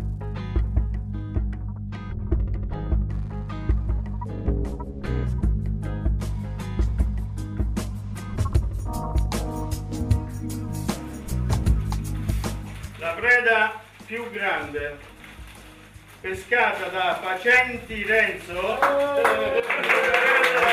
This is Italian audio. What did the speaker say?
La preda più grande pescata da facenti Renzo. Oh!